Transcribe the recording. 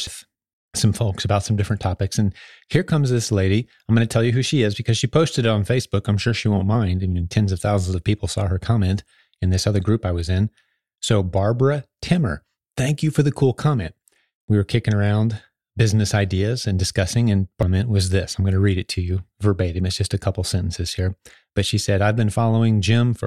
conversation with some folks about some different topics. And here comes this lady. I'm going to tell you who she is because she posted it on Facebook. I'm sure she won't mind. I mean, tens of thousands of people saw her comment in this other group I was in. So, Barbara Timmer, thank you for the cool comment. We were kicking around business ideas and discussing. And comment was this I'm going to read it to you verbatim. It's just a couple sentences here. But she said, I've been following Jim for